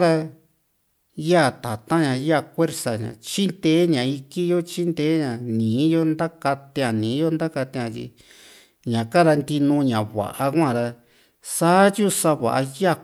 ha´ra yaa tata´n ña ya kuersa ña tyinte ña iki yo tyinte ña nii yo ntakatea nii yo ntakatea tyi ñaka ra ntiinu ña va´a hua ra satyu sa´vaa ya